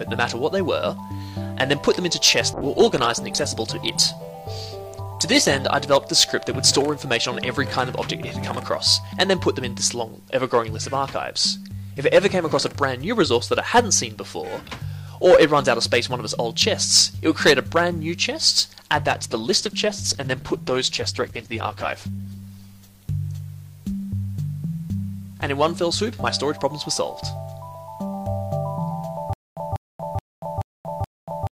it, no matter what they were, and then put them into chests that were organised and accessible to it. To this end, I developed the script that would store information on every kind of object it had come across, and then put them in this long, ever-growing list of archives. If it ever came across a brand new resource that it hadn't seen before, or it runs out of space in one of its old chests, it would create a brand new chest, add that to the list of chests, and then put those chests directly into the archive and in one fell swoop, my storage problems were solved. setups